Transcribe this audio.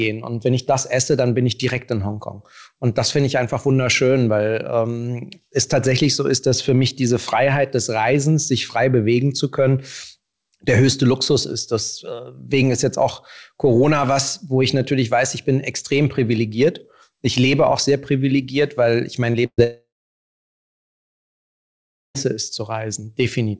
gehen? Und wenn ich das esse, dann bin ich direkt in Hongkong. Und das finde ich einfach wunderschön, weil ähm, es tatsächlich so ist, dass für mich diese Freiheit des Reisens, sich frei bewegen zu können, der höchste Luxus ist. Deswegen äh, ist jetzt auch Corona was, wo ich natürlich weiß, ich bin extrem privilegiert. Ich lebe auch sehr privilegiert, weil ich mein Leben vermisse es zu reisen, definitiv.